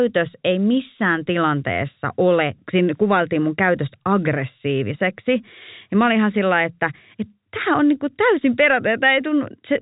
käytös ei missään tilanteessa ole, siinä kuvaltiin mun käytöstä aggressiiviseksi. Ja mä olin ihan sillä että, että tämä on niinku täysin perätä ja ei tunnu, se,